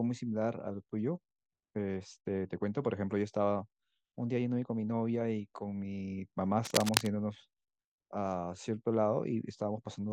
muy similar al tuyo. Este, te cuento, por ejemplo, yo estaba un día yendo con mi novia y con mi mamá estábamos yéndonos a cierto lado y estábamos pasando